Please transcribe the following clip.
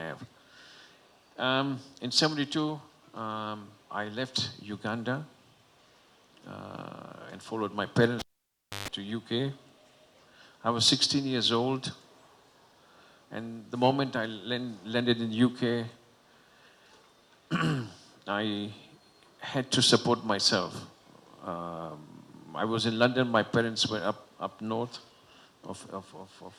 have. Um, in 72, um, I left Uganda uh, and followed my parents to UK. I was 16 years old and the moment I landed in UK, I had to support myself. Um, I was in London, my parents were up, up north of, of, of, of